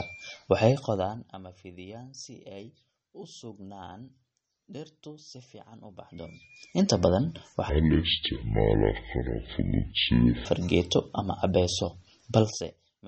waxay qodaan ama fidiyaan si ay u sugnaan in dhirtu si fiican u baxdo. Inta badan waxaa la isticmaalaa qalab fudud sida fargeeto ama abeeso, balse